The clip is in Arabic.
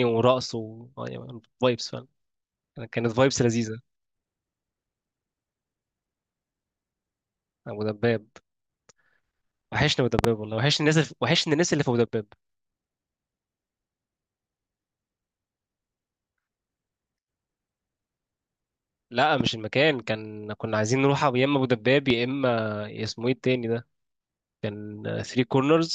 ورقص و آه، يعني فايبس فعلا كانت فايبس لذيذه ابو دباب وحشني ابو دباب والله وحشني الناس اللي- وحشني الناس اللي في ابو دباب لا مش المكان كان كنا عايزين نروح يا اما ابو دباب يا اما اسمه ايه التاني ده كان 3 كورنرز